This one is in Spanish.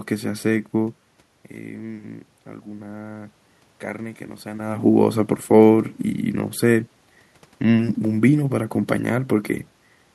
que sea seco, em, alguna carne que no sea nada jugosa, por favor, y no sé, un, un vino para acompañar porque...